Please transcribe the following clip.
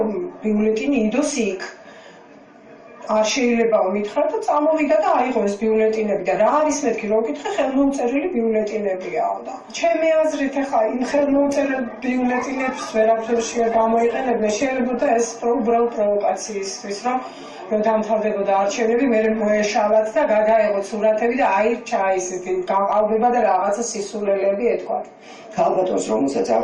რომ ბიუნეტინი იდოს იქ. არ შეიძლება ვითხრა და წამოვიდა და აიღო ეს ბიულეტინები და რა არის მეთქი რომ ვითხე ხელმოუწერელი ბიულეტინებია უნდა ჩემი აზრით ახლა იმ ხელმოუწერელ ბიულეტინებს ვერაფერ შეიძლება გამოიყენებინა შეიძლება და ეს უბრალოდ პროვოკაციისთვის რომ რომ დამთავრდებოდა არჩევნები მე მოეშალათ და გადაიღო სურათები და აირჩა ისეთი გაყალბება და რაღაცა სისულელები ეთქვა ალბათოს რომ უცაც